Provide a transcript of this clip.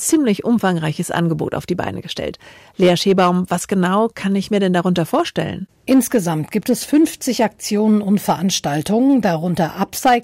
ziemlich umfangreiches Angebot auf die Beine gestellt. Lea Schäbaum, was genau kann ich mir denn darunter vorstellen? Insgesamt gibt es 50 Aktionen und Veranstaltungen, darunter